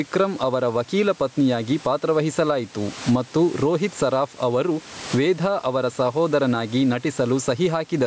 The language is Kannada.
ವಿಕ್ರಮ್ ಅವರ ವಕೀಲ ಪತ್ನಿಯಾಗಿ ಪಾತ್ರವಹಿಸಲಾಯಿತು ಮತ್ತು ರೋಹಿತ್ ಸರಾಫ್ ಅವರು ವೇಧಾ ಅವರ ಸಹೋದರನಾಗಿ ನಟಿಸಲು ಸಹಿ ಹಾಕಿದರು.